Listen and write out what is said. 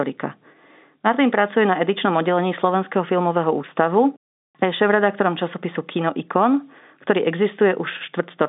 historika. Martin pracuje na edičnom oddelení Slovenského filmového ústavu a je šéf-redaktorom časopisu Kino Ikon, ktorý existuje už štvrtstoročie.